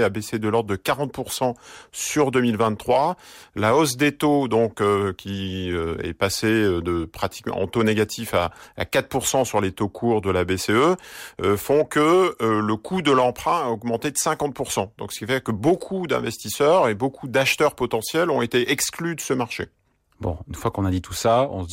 a baissé de l'ordre de 40% sur 2023. La hausse des taux, donc, euh, qui euh, est passée euh, de pratiquement en taux négatif à, à 4% sur les taux courts de la BCE, font que le coût de l'emprunt a augmenté de 50%. Donc, ce qui fait que beaucoup d'investisseurs et beaucoup d'acheteurs potentiels ont été exclus de ce marché. Bon, une fois qu'on a dit tout ça, on se dit